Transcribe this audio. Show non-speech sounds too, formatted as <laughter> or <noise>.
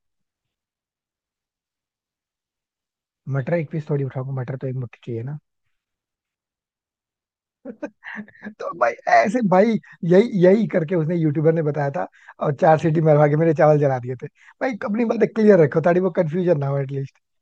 मटर एक पीस थोड़ी उठाऊंगा मटर तो एक मुट्ठी चाहिए ना <laughs> तो भाई ऐसे भाई यही यही करके उसने यूट्यूबर ने बताया था और चार सीटी मरवा के मेरे चावल जला दिए थे भाई अपनी बातें क्लियर रखो ताकि वो कंफ्यूजन ना हो एटलीस्ट